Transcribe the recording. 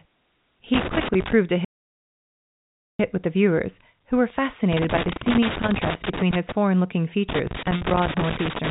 He quickly proved a hit with the viewers, who were fascinated by the seeming contrast between his foreign looking features and broad Northeastern accent.